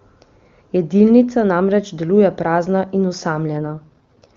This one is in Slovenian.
Jedilnica namreč deluje prazna in osamljena.